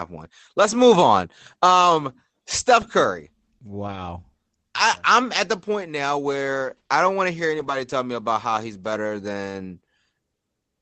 one. Let's move on. Um, Steph Curry. Wow. I, I'm at the point now where I don't want to hear anybody tell me about how he's better than,